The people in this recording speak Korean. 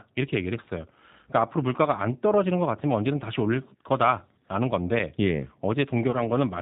이렇게 얘기를 했어요. 그러니까 앞으로 물가가 안 떨어지는 것 같으면 언제든 다시 올릴 거다 라는 건데 예. 어제 동결한 거는